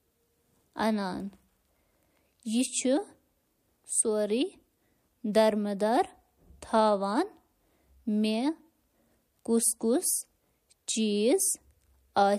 3-4 چیٖز